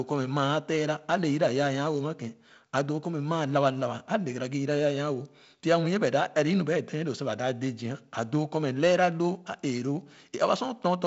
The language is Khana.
kɔ mɛ maa a fera a le yira yah a nya wo ama ken a doo kɔ mɛ maa labalaba ale gara gi yira yah a nya-no pya müü be a dap ɛrɛ nu bee ten doo sa ba da de zia a doo kɔ mɛ lẽẽra loo a ee loo aba sor o tɔn